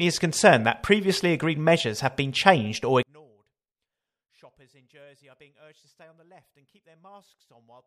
is concerned that previously agreed measures have been changed or ignored. Shoppers in Jersey are being urged to stay on the left and keep their masks on while